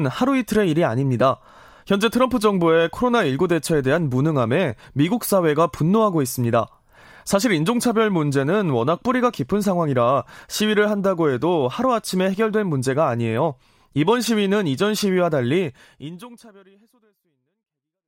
하루 이틀의 일이 아닙니다. 현재 트럼프 정부의 코로나19 대처에 대한 무능함에 미국 사회가 분노하고 있습니다. 사실 인종차별 문제는 워낙 뿌리가 깊은 상황이라 시위를 한다고 해도 하루아침에 해결된 문제가 아니에요. 이번 시위는 이전 시위와 달리 인종차별이 해소될 수 있는 계기가